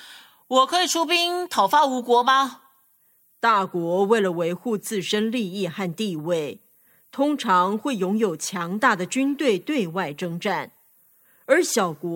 我可以出兵讨伐吴国吗？大国为了维护自身利益和地位，通常会拥有强大的军队对外征战，而小国